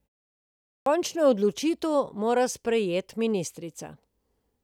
Končno odločitev mora sprejeti ministrica.